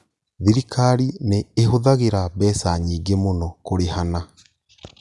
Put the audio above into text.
Thirikari nĩ ĩhũthagĩra mbeca nyingĩ mũno kũrĩhana